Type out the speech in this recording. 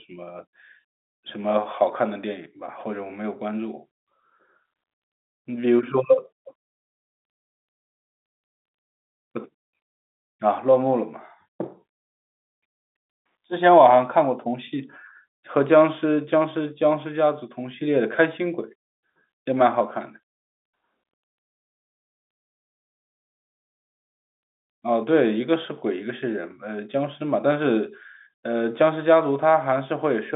什么什么好看的电影吧，或者我没有关注。你比如说啊，落幕了嘛。之前我好像看过同系和僵尸、僵尸、僵尸家族同系列的《开心鬼》，也蛮好看的。哦，对，一个是鬼，一个是人，呃，僵尸嘛。但是，呃，僵尸家族它还是会涉